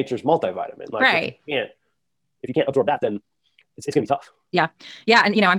nature's multivitamin like right. if you can't if you can't absorb that then it's it's going to be tough yeah yeah and you know i'm